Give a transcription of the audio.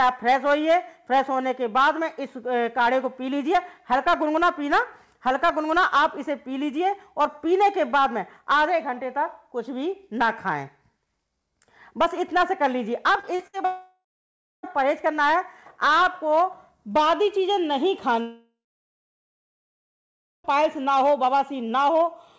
आप फ्रेश होइए फ्रेश होने के बाद में इस काढ़े को पी लीजिए हल्का गुनगुना पीना हल्का गुनगुना आप इसे पी लीजिए और पीने के बाद में आधे घंटे तक कुछ भी ना खाएं बस इतना से कर लीजिए अब इसके परहेज करना है आपको बादी चीज़ें नहीं खानी पायल्स ना हो बवासीर ना हो